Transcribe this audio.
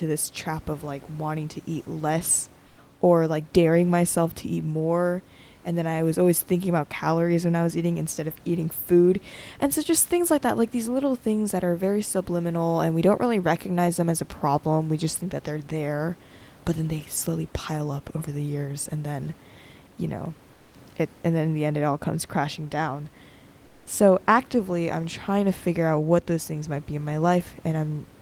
this trap of like wanting to eat less or like daring myself to eat more. And then I was always thinking about calories when I was eating instead of eating food. And so just things like that, like these little things that are very subliminal and we don't really recognize them as a problem. We just think that they're there, but then they slowly pile up over the years and then, you know, it and then in the end it all comes crashing down. So actively, I'm trying to figure out what those things might be in my life, and I'm